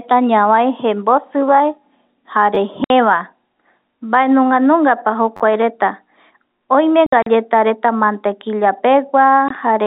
ñavae jembosivae jare jeeva mbae nunga nungapa jouareta oime galletareta mantequillapegua jare